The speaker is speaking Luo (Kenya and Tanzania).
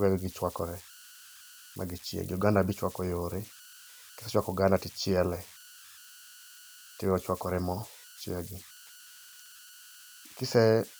tiwegi gichuakore magichiegi. Oganda be ichuako yore. Kisechuako oganda tichiele, tiwe ochuakore ma ochiegi. Kiselosogi